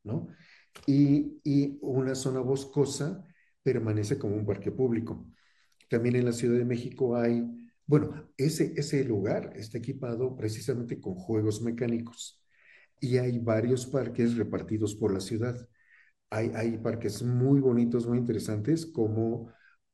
¿no? Y, y una zona boscosa permanece como un parque público. También en la Ciudad de México hay, bueno, ese, ese lugar está equipado precisamente con juegos mecánicos y hay varios parques repartidos por la ciudad. Hay, hay parques muy bonitos, muy interesantes, como